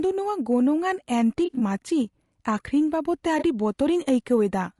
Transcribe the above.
ᱫᱚ ᱱᱚᱶᱟ ᱜᱚᱱᱚᱝᱼᱟᱱ ᱮᱱᱴᱤᱠ ᱢᱟᱹᱪᱤ ᱟᱹᱠᱷᱨᱤᱧ ᱵᱟᱵᱚᱫᱛᱮ ᱟᱹᱰᱤ ᱵᱚᱛᱚᱨᱤᱧ ᱟᱹᱭᱠᱟᱹᱣ ᱮᱫᱟ ᱾